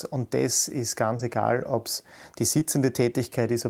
Und das ist ganz egal, ob es die sitzende Tätigkeit ist, ob